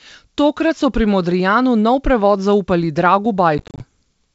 Tokrat so pri Modrijanu nov prevod zaupali Dragu Bajtu.